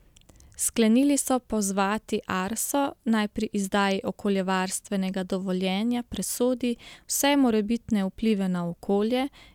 Sklenili so pozvati Arso, naj pri izdaji okoljevarstvenega dovoljenja presodi vse morebitne vplive na okolje